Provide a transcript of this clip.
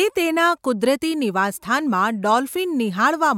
તેના કુદરતી નિવાસસ્થાનમાં ડોલ્ફિન નિહાળવા